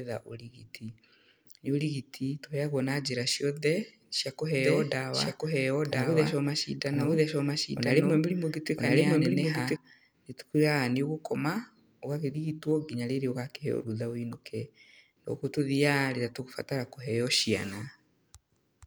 ũrigiti. Nĩ ũrigiti tũheagwo na njĩra ciothe, cia kũheyo ndawa, kana gũthecwo macindano, ona rĩmwe mũrĩmu ĩngĩtuĩka nĩ yaneneha, nĩ tũkũĩraga nĩ ũgũkoma, ũgagĩrigitwo, nginya rĩrĩa ũgakĩheyo rũtha wĩinũke. No kuo tũthiaga rĩrĩa tũgũbatara kũheyo ciana.